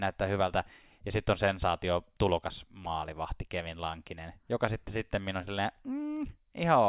näyttää hyvältä. Ja sitten on sensaatio tulokas maalivahti Kevin Lankinen, joka sitten sitten minun silleen, mm, ihan